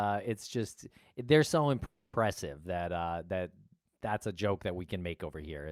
uh, it's just they're so impressive that uh, that that's a joke that we can make over here